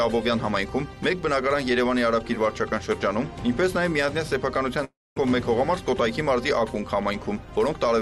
Աբովյան համայնքում, մեկ բնակարան Երևանի Արաբկիր վարչական շրջանում, ինչպես նաեւ միանձնյա սեփականության մեկ հողամարս Կոտայքի մարզի Ակունք համայնքում, որոնք